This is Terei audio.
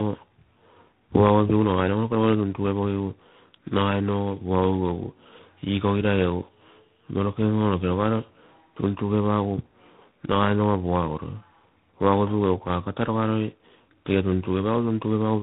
puaguipigu nagainogo noke rogogino tuntugepogigu nagainogo puaguigu egu, ikogirai egu moroken ogo noke rogaro tuntugepagu nagainogo puaguro, puaguipigu egu kakata rogaroi, tege tuntugepagu, tuntugepagu